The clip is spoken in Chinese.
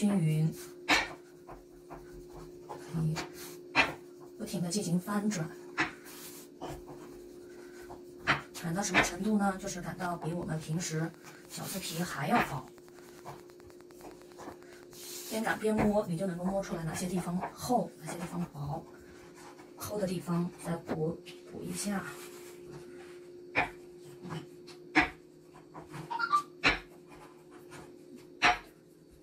均匀，可以不停的进行翻转。擀到什么程度呢？就是擀到比我们平时饺子皮还要薄。边擀边摸，你就能够摸出来哪些地方厚，哪些地方薄。厚的地方再补补一下。